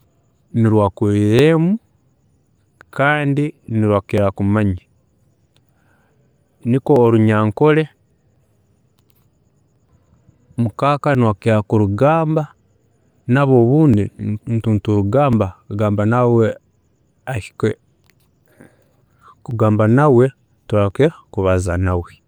nirwe yakuriiremu kandi nirwe arikukira kumanya, nikwe orunyankore mukaaka niwe arikukira kurugambaa, nabwe obundi niturugamba kugamba nawe turahuke kubaza nawe